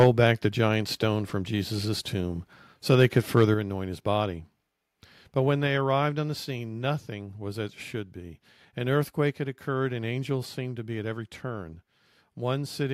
back the giant stone from Jesus' tomb so they could further anoint his body. But when they arrived on the scene, nothing was as it should be. An earthquake had occurred, and angels seemed to be at every turn one sitting